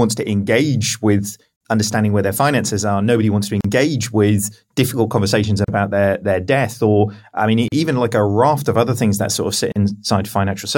wants to engage with understanding where their finances are. Nobody wants to engage with difficult conversations about their their death, or I mean, even like a raft of other things that sort of sit inside financial